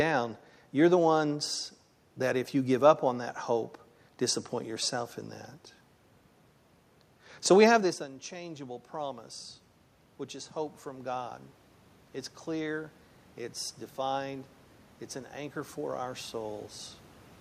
down. You're the ones that, if you give up on that hope, disappoint yourself in that. So we have this unchangeable promise, which is hope from God. It's clear, it's defined, it's an anchor for our souls.